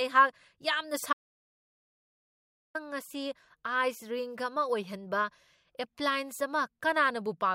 ꯑꯩꯍꯥꯛ ꯌꯥꯝꯅ ꯁꯥꯎꯅꯤꯡꯢ ꯆꯥꯛꯁꯪ ꯑꯁꯤ ꯑꯥꯏꯁ ꯔꯤꯡꯛ ꯑꯃ ꯑꯣꯏꯍꯟꯕ ꯑꯦꯄ꯭ꯂꯥꯏꯌꯦꯟꯁ ꯑꯃ ꯀꯅꯥꯅꯕꯨ